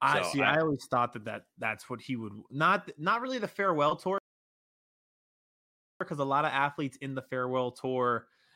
I so see. I, I, always thought that, that that's what he would not not really the farewell tour because a lot of athletes in the farewell tour